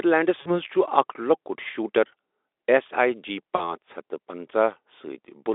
سِوِٹزَرلینٛڈَس چُھ اَکھ لۄکُٹ شوٗٹَر ایس آیی جی پانژھ ہتھ پنژاہ سٕتہِ